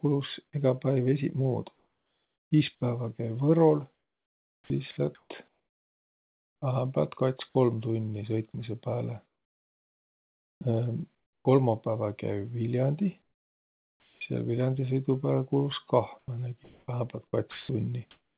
kulus egä päiv esiqmuudu. Iispäävä käü Võrol, sis lät vähämbält kats-kolm tunni sõitmisõ pääle. Kolmapäävä käü Viljandih, sis jälq Viljandi sõidu pääle kulus kah määnegi vähämbält kats tunni.